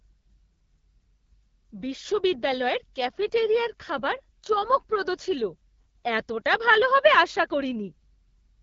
বিশ্ববিদ্যালয়ের ক্যাফেটারিয়ার খাবার চমকপ্রদ ছিল। এতটা ভালো হবে আশা করিনি।